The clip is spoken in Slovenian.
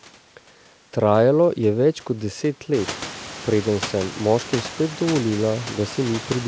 Trajalo je več kot deset let, preden sem moškim spet dovolila, da se mi